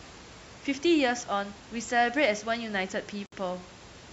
fifty years on we celebrate as one united people